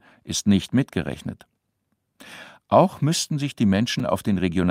ist nicht mitgerechnet. Auch müssten sich die Menschen auf den regionalen